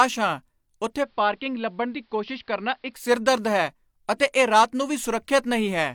ਹਾਂ। ਉੱਥੇ ਪਾਰਕਿੰਗ ਲੱਭਣ ਦੀ ਕੋਸ਼ਿਸ਼ ਕਰਨਾ ਇੱਕ ਸਿਰ ਦਰਦ ਹੈ, ਅਤੇ ਇਹ ਰਾਤ ਨੂੰ ਵੀ ਸੁਰੱਖਿਅਤ ਨਹੀਂ ਹੈ।